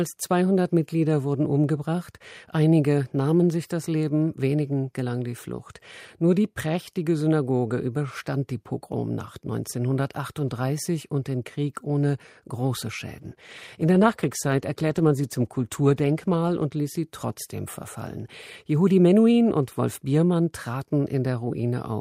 als 200 Mitglieder wurden umgebracht, einige nahmen sich das Leben, wenigen gelang die Flucht. Nur die prächtige Synagoge überstand die Pogromnacht 1938 und den Krieg ohne große Schäden. In der Nachkriegszeit erklärte man sie zum Kulturdenkmal und ließ sie trotzdem verfallen. Yehudi Menuhin und Wolf Biermann traten in der Ruine